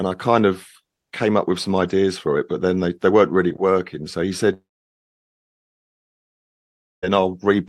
and I kind of came up with some ideas for it, but then they, they weren't really working. So he said, then I'll